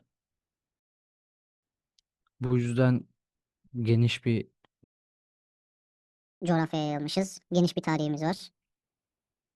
Bu yüzden geniş bir coğrafyaya yayılmışız. Geniş bir tarihimiz var.